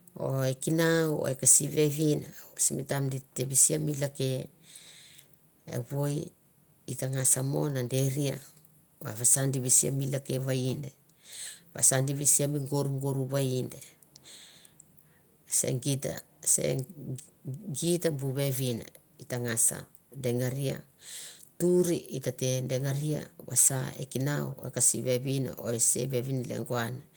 O e kinau o e kisi vevin, sim taim di te visi mi lake, evoi ita ngas mo na deria va vasa di visi mi lake vainde, vasa di visia mi gorgor vainde, se geit, se geit bu vevin i ta ngas dengaria, tuir i tete dengaria vasa e kinau o e kasi vevin o e se vevin lengo an